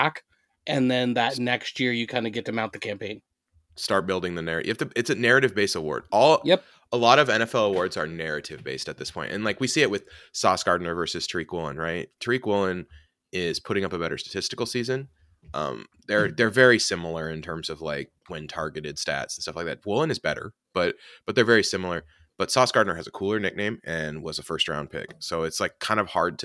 back, and then that next year you kind of get to mount the campaign start building the narrative. To, it's a narrative based award. All yep. A lot of NFL awards are narrative based at this point, and like we see it with Sauce Gardner versus Tariq Woolen, right? Tariq Woolen is putting up a better statistical season. Um, they're mm-hmm. they're very similar in terms of like when targeted stats and stuff like that. Woolen is better, but but they're very similar. But Sauce Gardner has a cooler nickname and was a first round pick, so it's like kind of hard